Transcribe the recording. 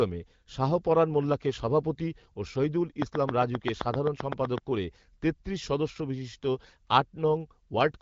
শাহপরাণ মোল্লাকে সভাপতি ও শহিদুল ইসলাম রাজুকে সাধারণ সম্পাদক করে তেত্রিশ সদস্য বিশিষ্ট আট নং ওয়ার্ড